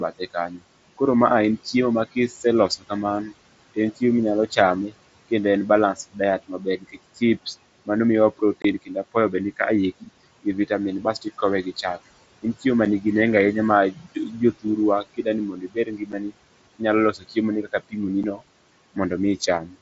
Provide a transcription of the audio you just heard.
bethe kanyo. Koro ma a en chiemo ma kiseloso kamano to en chiemo minyalo chame kendo en balanced diet maber nikech chips mano miyowa protein, kendo apoyo be nikaeki gi vitamin bas ti ikowe gi chak. En chiemo ma nigi nengo ahinya ma ma jothurwa kidwani mondo iger ngimani, to inyalo loso chiemoni kaka apimoni no mondo mi icham.